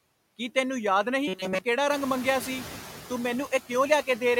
ਕੀ ਤੈਨੂੰ ਯਾਦ ਨਹੀਂ ਕਿ ਮੈਂ ਕਿਹੜਾ ਰੰਗ ਮੰਗਿਆ ਸੀ? ਤੂੰ ਮੈਨੂੰ ਇਹ ਕਿਉਂ ਲਿਆ ਕੇ ਦੇ